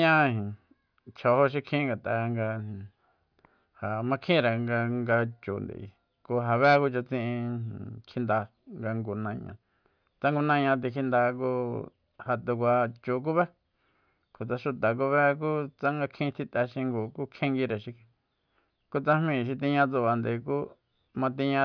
naña chjajo xikjin ngat'a ijin ja makjinre nga- nga chunde ayi ku ja be kucha tsi'in kjinda nga ngu naña tsa ngu naña tikjinda ku ja tu kua chu kubé kutsa xuta kub'e ku tsanga kjin tji t'e xingu ku kjienguire xikjin kutsamíi xi tiña tsubande ku matiñare